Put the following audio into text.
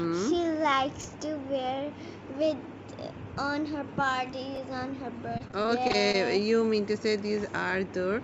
Hmm. She likes to wear with on her parties, on her birthday. Okay, you mean to say these are the